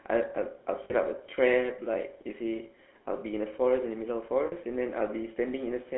I'll I'll I'll set up a trap like you see I'll be in a forest in the middle of a forest and then I'll be standing in the